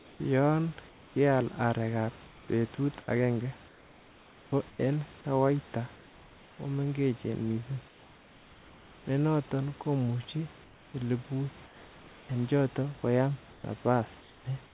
Yon keal areek ab betut agenge, ko en kawaita komengechen missing, nenoton komuche eliput en choton koyaam napas ne